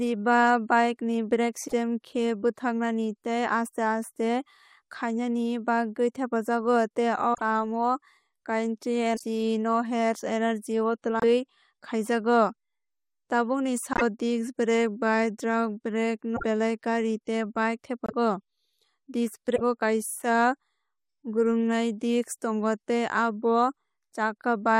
ba bike ni brake system khe bwthagnani tei aste aste khainani bagwui thepajago tei o kaam o kinetic energy no heat energy o twlangwui khaijago. Tabuk ni sal disc brake bai drum brake no belai gari tei bike thepajago. Disc brake o kaisa gurugnai disc tongo tei abo chakka